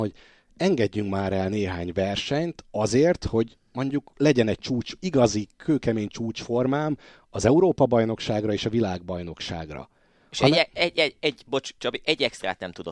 hogy engedjünk már el néhány versenyt azért, hogy mondjuk legyen egy csúcs, igazi, kőkemény csúcsformám az Európa-bajnokságra és a világbajnokságra. És ha egy, ne... E- egy, egy, egy, bocs, Csabi, egy extrát nem tudod